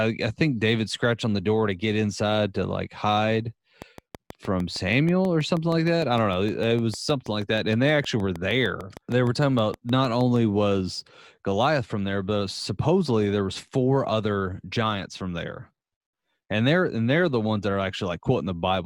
I, I think David scratched on the door to get inside to like hide from Samuel or something like that. I don't know. It was something like that. And they actually were there. They were talking about not only was Goliath from there, but supposedly there was four other giants from there. And they're and they're the ones that are actually like quoting the Bible